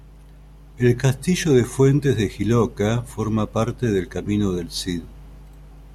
El castillo de fuentes de Jiloca forma parte del Camino del Cid.